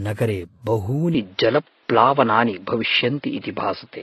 नगरे बहूनि जलप्लावनानि भविष्यन्ति इति भासते।